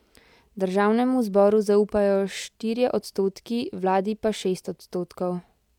Državnemu zboru zaupajo štirje odstotki, vladi pa šest odstotkov.